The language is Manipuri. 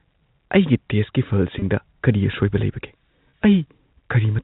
ꯑꯩꯒꯤ ꯇꯦꯁꯠꯀꯤ ꯐꯜꯁꯤꯡꯗ ꯀꯔꯤ ꯑꯁꯣꯏꯕ ꯂꯩꯕꯒꯦ? ꯑꯩ ꯀꯔꯤꯃꯠꯇ